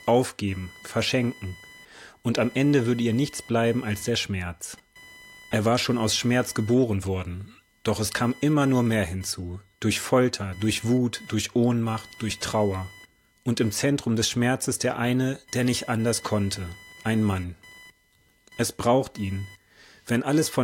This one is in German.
aufgeben, verschenken. Und am Ende würde ihr nichts bleiben als der Schmerz. Er war schon aus Schmerz geboren worden, doch es kam immer nur mehr hinzu, durch Folter, durch Wut, durch Ohnmacht, durch Trauer und im Zentrum des Schmerzes der eine, der nicht anders konnte, ein Mann. Es braucht ihn. Wenn alles von